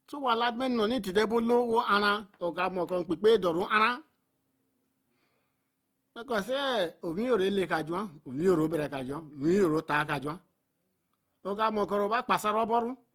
owala daa ebere kee nu ku ni tite bolo wo a-ra oka mur ko npei kpe doru or ara se ko owi yoreka ju wa owi yoru bere kaju wa owiyo haa ka juwa oka mur ko ro ba kpa sa ru boru